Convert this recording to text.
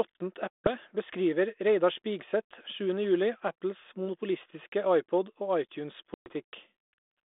råttent eple" beskriver Reidar Spigseth 7. juli Apples monopolistiske iPod- og iTunes-politikk.